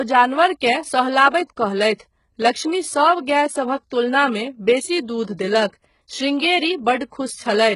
जानवरकेँ सहलाबैत कहलथि। लक्ष्मी सब गायसभक तुलनामे बेसी दूध देलक। शृंगेरी बड्ड खुश छलथि।